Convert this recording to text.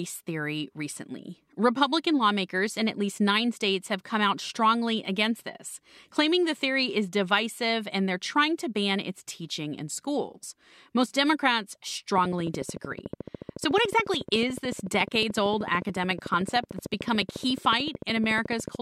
race theory recently. Republican lawmakers in at least nine states have come out strongly against this, claiming the theory is divisive and they're trying to ban its teaching in schools. Most Democrats strongly disagree. So, what exactly is this decades old academic concept that's become a key fight in America's